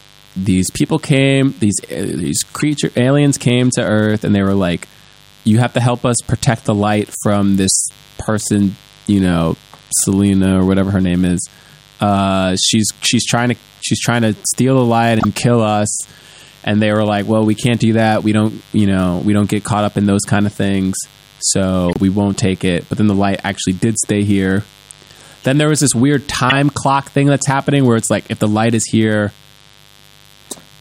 these people came, these eh, these creature aliens came to Earth, and they were like, "You have to help us protect the light from this person, you know, Selena or whatever her name is. Uh, she's she's trying to she's trying to steal the light and kill us." And they were like, "Well, we can't do that. We don't, you know, we don't get caught up in those kind of things, so we won't take it." But then the light actually did stay here. Then there was this weird time clock thing that's happening where it's like if the light is here,